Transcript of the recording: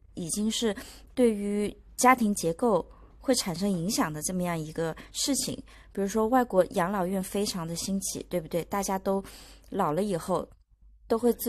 已经是对于家庭结构会产生影响的这么样一个事情。比如说，外国养老院非常的兴起，对不对？大家都老了以后。都会自